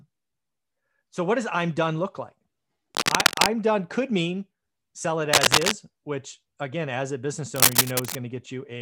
So what does I'm done look like? I, I'm done could mean sell it as is, which again, as a business owner, you know is going to get you a